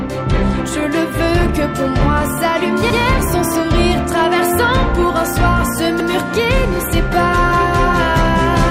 Je le veux que pour moi, sa lumière, son sourire.